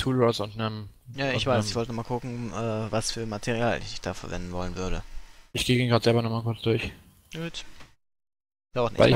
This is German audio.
Tool Rods und einem. Ja, ich weiß. Einem... Ich wollte mal gucken, äh, was für Material ich da verwenden wollen würde. Ich gehe gerade selber nochmal kurz durch. Gut. Dauert nicht Weil